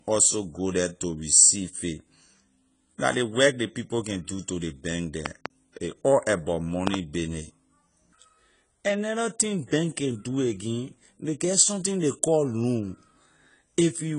also go the to receive it la ley work ley people can do to ley bank there a all about money bayney another thing bank can do again ley get something ley call loan if you